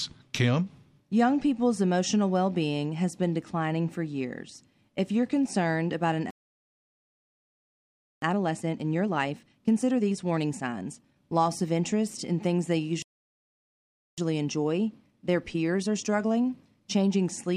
Kim? Young people's emotional well being has been declining for years. If you're concerned about an adolescent in your life, consider these warning signs loss of interest in things they usually enjoy, their peers are struggling, changing sleep